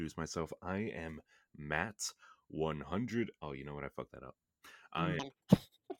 myself. I am Matt 100. Oh, you know what? I fucked that up. Mm. I am